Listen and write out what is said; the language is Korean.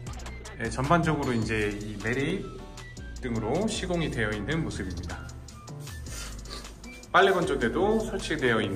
네, 전반적으로 이제 이 매립 등으로 시공이 되어 있는 모습입니다. 빨래 건조대도 설치되어